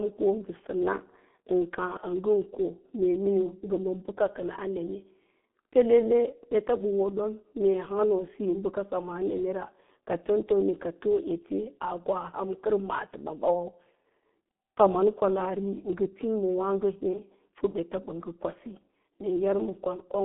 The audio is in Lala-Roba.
ko ngə na ən káá ə ngən ko, mee miniu ngə ma bəka kən a neme. Pelele beta ɓə wodon mee há nóó siyo bəka semaa nemera, ka tomtom ni ka too ete aasa koa ham maatəmɓawau, paman ngə tíí m wáágəto hé pə ɓaa ngə kwqso nən